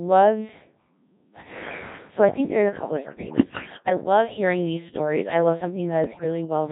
love. So I think there's a couple different reasons. I love hearing these stories. I love something that is really well